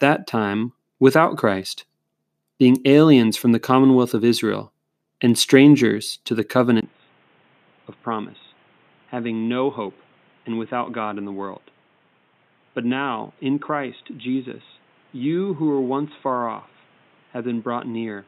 that time without Christ, being aliens from the commonwealth of Israel and strangers to the covenants of promise, having no hope and without God in the world. But now, in Christ Jesus, you who were once far off, have been brought near